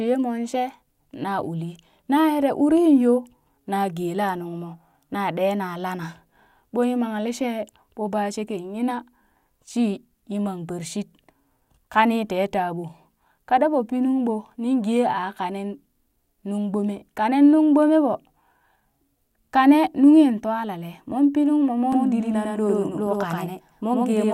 shemong she na uli na eree urin yo na geela nungmo, na ɗena lana ɓo yimanlishee, ɓo ba sheke yina shi yimang bershit, kani teta ɓo kada ɓo pii nuŋ ɓoo nin gee aa kanen nungbgome kanen nungbome ɓo. Kane nunghin twalala, mong pii nungmo mong ɗilna loo nuŋ lo kane, mon gee